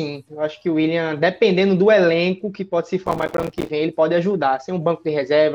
sim. Eu acho que o William, dependendo do elenco que pode se formar para o ano que vem, ele pode ajudar. Ser um banco de reservas,